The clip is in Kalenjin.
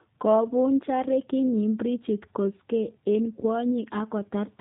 Kobunchan rekidit Bridgit Koskei enh kwonyik akoteer